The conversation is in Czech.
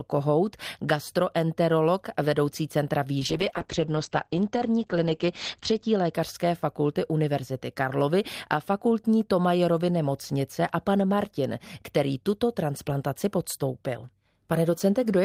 Kohout, gastroenterolog, vedoucí centra výživy a přednosta interní kliniky třetí lékařské fakulty Univerzity Karlovy a fakultní Tomajerovy nemocnice a pan Martin, který tuto transplantaci podstoupil. Pane docente, kdo je